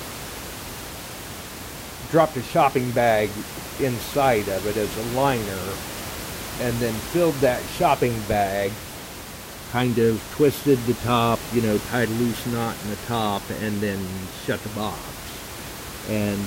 dropped a shopping bag inside of it as a liner and then filled that shopping bag, kind of twisted the top, you know, tied a loose knot in the top, and then shut the box. And